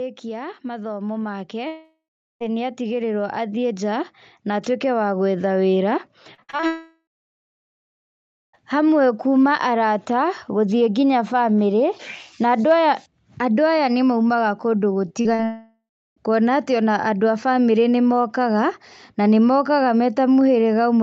nĩarĩkia mathomo make, nĩatigĩrĩrwo athiĩ nanjaa, natwĩke wa gwetha wĩra, haha hamwe, kuma arata, gũthiĩ nginya bamĩrĩ, na andũ aya, andũ aya nĩmaumaga kũndũ gũtiganĩte, kuona atĩ ona andũ a bamĩrĩ nĩmokaga, nanĩmokaga me ta mũhĩrĩga ũmwe